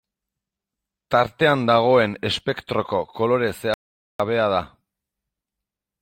Tartean dagoen espektroko kolore gabea da.